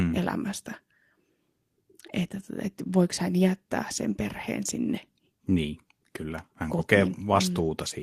mm. elämästä että, että voiko hän jättää sen perheen sinne. Niin, kyllä. Hän kotiin. kokee mm. vastuuta